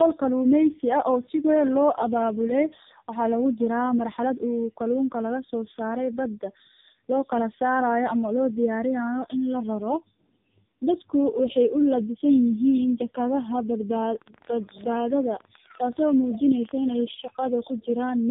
hool kaluumeysi ah oo siweyn loo abaabulay. Waxaa lagu jira marxalad uu kaluunka laga soo saarey badda, lookala saarayo ama loo diyarinaayo in la raro dadka waxey ulabisanyihiin jakadaha badbaadada taaso muujineyso iney shaqada kujiran